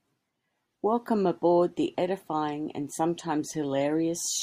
Welcome aboard the edifying and sometimes hilarious